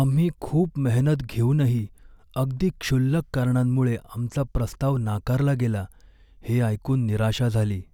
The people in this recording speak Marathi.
आम्ही खूप मेहनत घेऊनही अगदी क्षुल्लक कारणांमुळे आमचा प्रस्ताव नाकारला गेला हे ऐकून निराशा झाली.